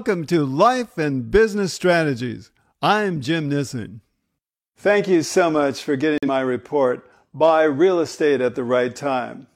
Welcome to Life and Business Strategies. I'm Jim Nissen. Thank you so much for getting my report, Buy Real Estate at the Right Time.